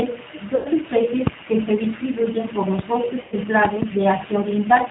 dos especies que se distribuyen por los bosques templados de Asia Oriental.